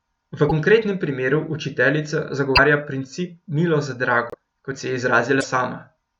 V konkretnem primeru učiteljica zagovarja princip milo za drago, kot se je izrazila sama.